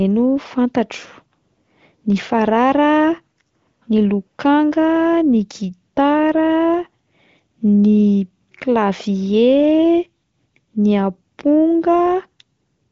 fantatro: ny farara, ny lokanga, ny gitara, ny klavie, ny amponga